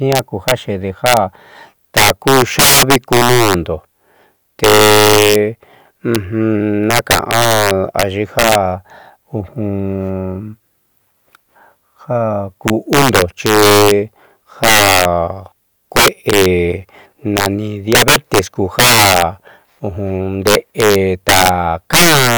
kuja xedeja takuxa'avi ku nuundo te naaka'an ayii ja ja ku'undo xi ja kue'e nani diabetes kuja ndeé takan